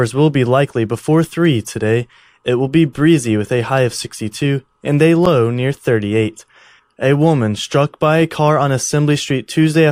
will be likely before 3 today. It will be breezy with a high of 62 and a low near 38. A woman struck by a car on Assembly Street Tuesday